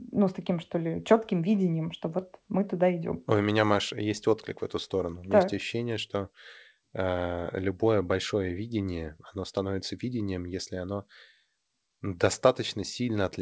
ну, с таким, что ли, четким видением, что вот мы туда идем. у меня, Маш, есть отклик в эту сторону. Так. Есть ощущение, что Э, любое большое видение, оно становится видением, если оно достаточно сильно